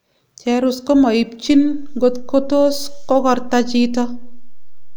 cherus komaibchin ngotkotos kogrta chito